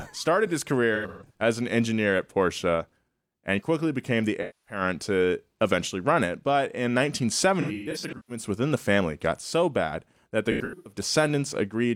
started his career as an engineer at Porsche and quickly became the apparent to eventually run it. But in 1970, disagreements within the family got so bad that the group of descendants agreed